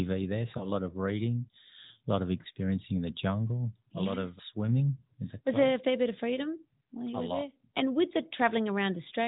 TV there, so lot of reading, a lot of experiencing in the jungle, yeah. a lot of swimming. The was there a fair bit of freedom while you a were lot. there? And with the travelling around Australia,